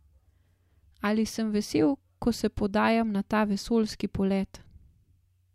Ali sem vesel, ko se podajam na ta vesoljski polet?